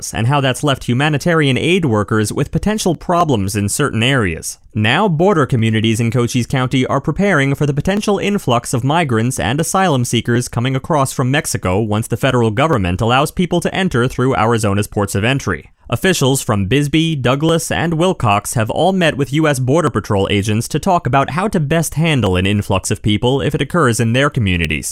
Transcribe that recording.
and how that's left humanitarian aid workers with potential problems in certain areas. Now, border communities in Cochise County are preparing for the potential influx of migrants and asylum seekers coming across from Mexico once the federal government allows people to enter through Arizona's ports of entry. Officials from Bisbee, Douglas, and Willcox have all met with U.S. Border Patrol agents to talk about how to best handle an influx of people if it occurs in their communities.